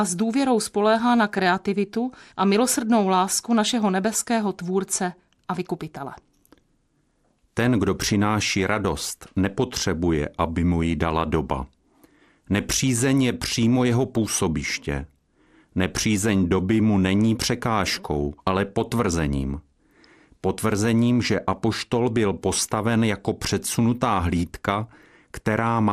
s důvěrou spoléhá na kreativitu a milosrdnou lásku našeho nebeského tvůrce a vykupitele. Ten, kdo přináší radost, nepotřebuje, aby mu ji dala doba. Nepřízeň je přímo jeho působiště. Nepřízeň doby mu není překážkou, ale potvrzením – potvrzením, že apoštol byl postaven jako předsunutá hlídka, která